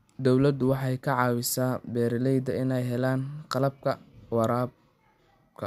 Dawladdu waxay ka caawisaa beeralayda inay helaan qalabka waraabka.